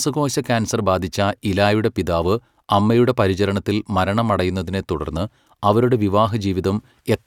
ശ്വാസകോശ കാൻസർ ബാധിച്ച ഇലായുടെ പിതാവ് അമ്മയുടെ പരിചരണത്തിൽ മരണമടയുന്നതിനെത്തുടർന്ന് അവരുടെ വിവാഹ ജീവിതം എത്ര